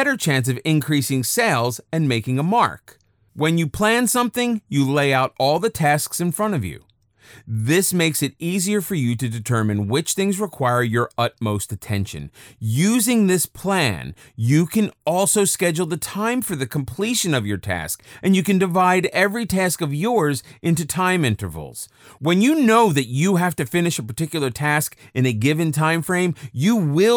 chance of increasing sales and making a mark. When you plan something, you lay out all the tasks in front of you. This makes it easier for you to determine which things require your utmost attention. Using this plan, you can also schedule the time for the completion of your task, and you can divide every task of yours into time intervals. When you know that you have to finish a particular task in a given time frame, you will